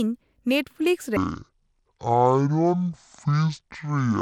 ᱤᱧ ᱱᱮᱴᱯᱷᱞᱤᱠᱥ ᱨᱮ Iron Fist ᱨᱮᱭᱟᱜ